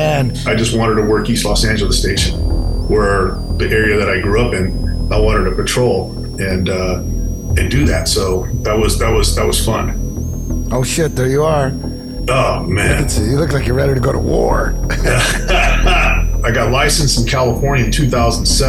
I just wanted to work East Los Angeles Station, where the area that I grew up in, I wanted to patrol and uh, and do that. So that was that was that was fun. Oh shit! There you are. Oh man, you look like you're ready to go to war. I got licensed in California in 2007